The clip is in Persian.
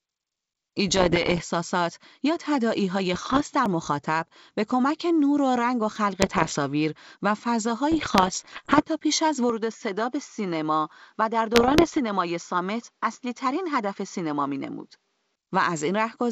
ایجاد احساسات یا تدائی های خاص در مخاطب به کمک نور و رنگ و خلق تصاویر و فضاهای خاص حتی پیش از ورود صدا به سینما و در دوران سینمای سامت اصلی ترین هدف سینما می نمود. و از این